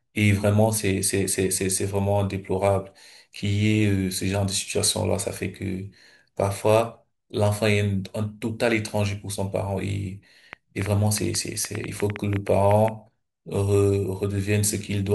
Et vraiment, c'est, c'est, c'est, c'est, c'est vraiment déplorable qu'il y ait euh, ce genre de situation-là. Ça fait que parfois, l'enfant est un, un total étranger pour son parent. Et, et vraiment, c'est, c'est, c'est, il faut que le parent re- redevienne ce qu'il